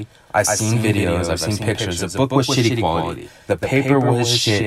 I've seen videos, I've seen pictures. The book was shitty quality. The paper was shit.